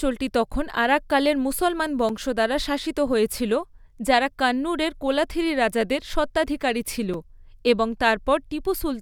অঞ্চলটি তখন আরাক্কালের মুসলমান বংশ দ্বারা শাসিত হয়েছিল, যারা কান্নুরের কোলাথিরি রাজাদের স্বত্বাধিকারী ছিল এবং তারপর টিপু সুলতান